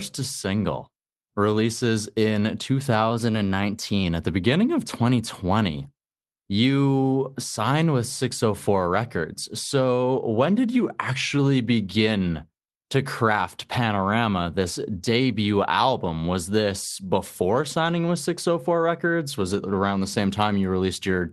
single releases in 2019. At the beginning of 2020, you sign with 604 Records. So, when did you actually begin to craft Panorama, this debut album? Was this before signing with 604 Records? Was it around the same time you released your